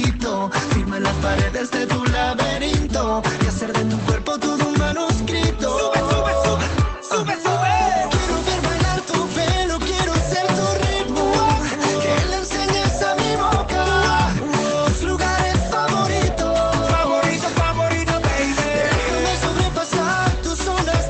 Firma las paredes de tu laberinto Y hacer de tu cuerpo tu